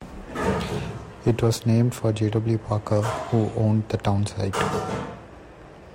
It was named for J. W. Parker, who owned the town site.